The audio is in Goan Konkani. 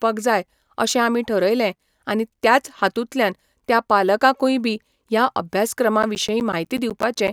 जाय अशें आमी ठरयलें आनी त्याच हातुंतल्यान त्या पालकांकूय बी ह्या अभ्यासक्रमा विशयी म्हायती दिवपाचें